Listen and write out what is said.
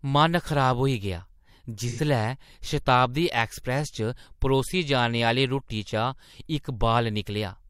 मन खराब होई गेआ जिसलै शताब्दी ऐक्सप्रैस्स च परोसी जाने आह्‌ली रुट्टी चा इक बाल निकलेआ।